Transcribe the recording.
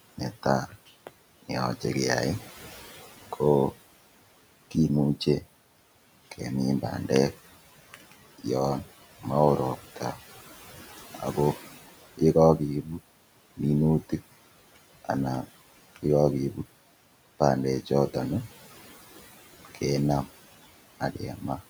netai ne yoche keyai ko kimuche kemin bandek en kasarta yon mowo ropta ago ye kogebut minutik anan ye kogebut bandechoton kenam ak kemaa,